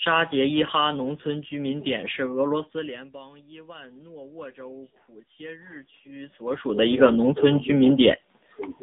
扎捷伊哈农村居民点是俄罗斯联邦伊万诺沃州普切日区所属的一个农村居民点。